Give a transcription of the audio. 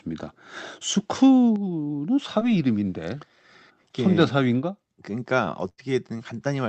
스크는 사위 이름인데 손자 예. 사위인가? 그러니까 어떻게든 간단히